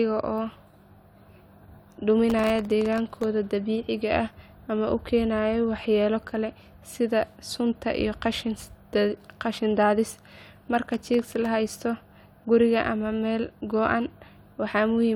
iyagoo duminaya deegaanadooda dabiiciga ah ama u keenaya waxyeello kale sida sunta iyo qashin daadis. Marka chicks la haysto guriga ama meel go’an waxaa muhiim